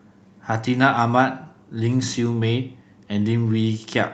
Hartinah Ahmad Ling Siew May and Lim Wee Kiak